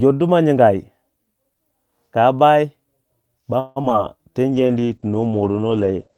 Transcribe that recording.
jordu ma nyingai ka ba yi bama ten jeendi tu nwo moronou a lei